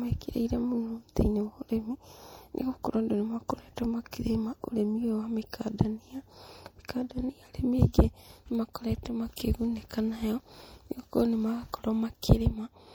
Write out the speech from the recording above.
mekĩrĩire mũno thĩ-ini wa ũrĩmi, nĩgũkorwo andũ nĩmakoretwo makĩrĩma ũrĩmi ũyũ wa mĩkandania. Mĩkandania arĩmi aingĩ nĩmakoretwo makĩgunĩka nayo, nĩgũkorwo nĩmarakorwo makĩrĩma,